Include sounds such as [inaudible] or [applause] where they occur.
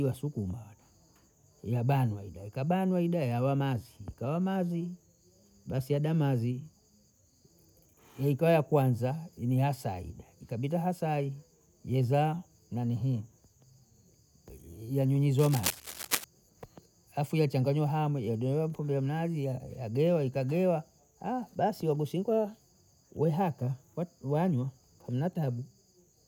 wasukuma wada, yabanwa ida ikabanwa ida yawa mazi ikawa mazi, basi yadamazi, [hesitation] yika ya kwanza ni yasaida, ikapita hasai yeza nani hii [hesitation] yanyunyizwa mazi, sasa yachanganywa hamu yagewa pombe ya mnazi, yagewa ikagewa [hesitation] basi yagoshikwa waihaka wanywa hamna tabu [hesitation]